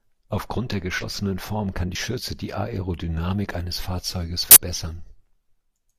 Aufgrund der geschlossenen Form kann die Schürze die Aerodynamik eines Fahrzeugs verbessern.